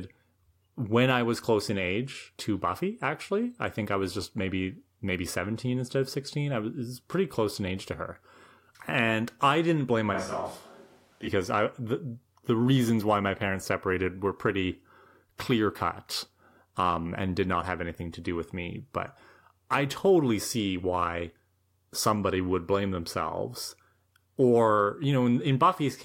when I was close in age to Buffy, actually. I think I was just maybe maybe 17 instead of 16. I was pretty close in age to her. And I didn't blame myself because I the, the reasons why my parents separated were pretty clear cut um, and did not have anything to do with me. But I totally see why somebody would blame themselves. Or, you know, in, in Buffy's